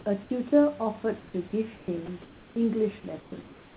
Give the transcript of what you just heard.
a tutor offered to give him English lessons